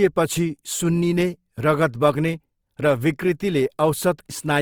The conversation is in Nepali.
भाँच्चिएपछि, सुन्निने, रगत बग्ने, र विकृतिले औसत